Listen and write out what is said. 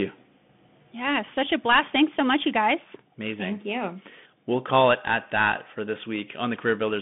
you. Yeah, such a blast. Thanks so much, you guys. Amazing. Thank you. We'll call it at that for this week on the Career Builders